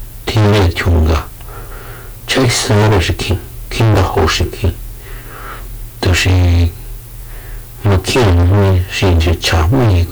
tjinre tjiunga cha isere xikjin kjindajo xikjin tuxi makjinre najmí xi inchya chja jmayi